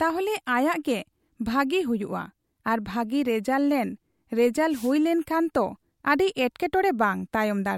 ᱛᱟᱦᱞᱮ ᱟᱭᱟᱜ ᱜᱮ ᱵᱷᱟᱟᱜᱤ ᱦᱩᱭᱩᱜᱼᱟ ᱟᱨ ᱵᱷᱟᱜᱤ ᱨᱮᱡᱟᱞ ᱞᱮᱱ ᱨᱮᱡᱟᱞ ᱦᱩᱭ ᱞᱮᱱ ᱠᱷᱟᱡ ᱛᱚ ᱟᱹᱰᱤ ᱮᱴᱠᱮᱴᱚᱲᱮ ᱵᱟᱝ ᱾ ᱛᱟᱭᱚᱢ